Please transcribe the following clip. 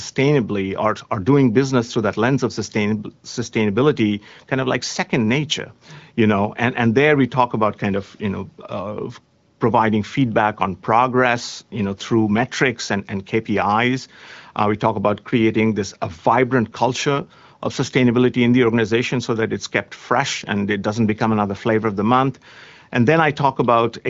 sustainably or, or doing business through that lens of sustainab- sustainability kind of like second nature. Mm-hmm you know, and, and there we talk about kind of, you know, uh, providing feedback on progress, you know, through metrics and, and KPIs. Uh, we talk about creating this a vibrant culture of sustainability in the organization so that it's kept fresh and it doesn't become another flavor of the month. And then I talk about